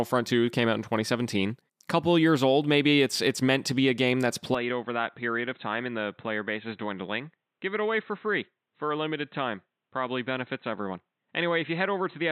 Battlefront 2 came out in 2017, couple years old, maybe it's it's meant to be a game that's played over that period of time and the player base is dwindling. Give it away for free for a limited time. Probably benefits everyone. Anyway, if you head over to the